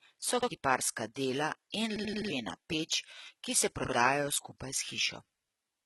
so kiparska dela in lončena peč, ki se prodajajo skupaj s hišo.